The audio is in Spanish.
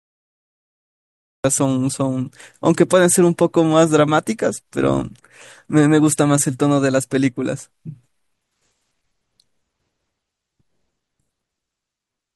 son, son, aunque pueden ser un poco más dramáticas, pero me, me gusta más el tono de las películas.